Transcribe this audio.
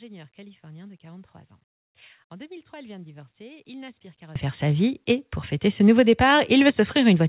ingénieur californien de 43 ans. En 2003, il vient de divorcer, il n'aspire qu'à refaire sa vie et pour fêter ce nouveau départ, il veut s'offrir une voiture